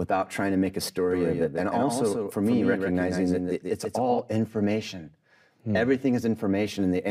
without trying to make a story of it. And also, for me, recognizing that it's all information. Mm. Everything is information, and the